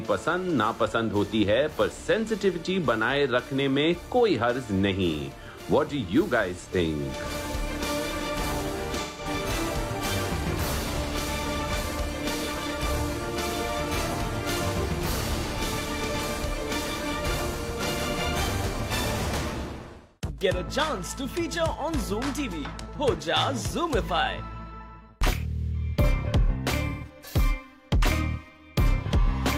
पसंद नापसंद होती है पर सेंसिटिविटी बनाए रखने में कोई हर्ज नहीं what do you guys think Get a chance to feature on Zoom TV. Hoja Zoomify.